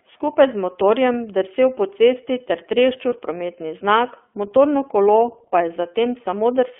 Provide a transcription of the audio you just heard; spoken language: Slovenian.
skupaj z motorjem drsel po cesti ter treščil v prometni znak, motorno kolo pa je zatem samo